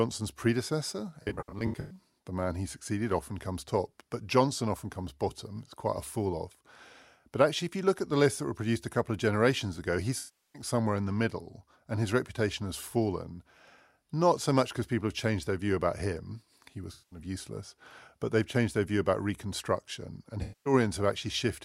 Johnson's predecessor, Abraham Lincoln, the man he succeeded, often comes top, but Johnson often comes bottom. It's quite a fall off. But actually, if you look at the lists that were produced a couple of generations ago, he's somewhere in the middle, and his reputation has fallen. Not so much because people have changed their view about him, he was of useless. But they've changed their view about Reconstruction, and historians have actually shifted